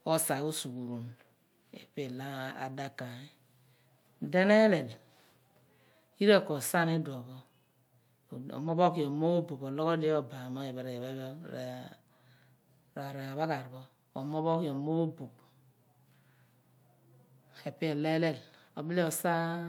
ku osa osughuron ipe ilo adakaany then elel yira k osa ni iduon pho omo phoghiom mooboph oloogh odi oobaam mo ri iphen r iphen ra araphaghar pho omophoghion mooboph epe elo elel obile osa